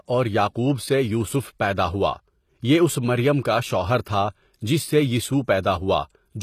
اور یعقوب سے یوسُف پیدا ہوا یہ اس مریم کا شوہر تھا جِس سے یِسوع پیدا ہُوا